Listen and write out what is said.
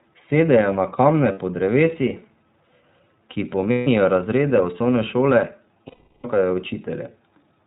Sedejo na kamne pod drevesi, ki pomenijo razrede osnovne šole, čakajo učitelje.